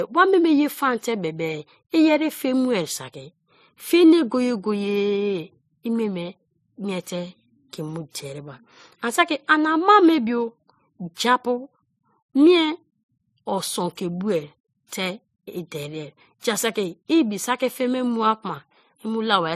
wa mi me ye faan te bebe iyeri fe mu saki fe me go-go-e i me me miete ke mu derei ba, ani saki ani ama me bio ja-apu mie osun ke boate i derei; ja saki ibi saki fe me mua kma i mu la ba